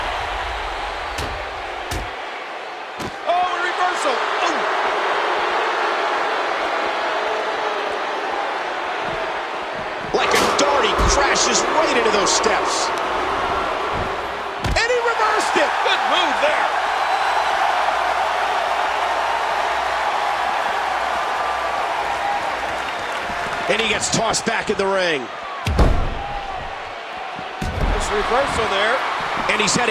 Oh, a oh. Luke crashes right into those steps. And he reversed it. Good move there. and he gets tossed back in the ring. This reversal there. And he's heading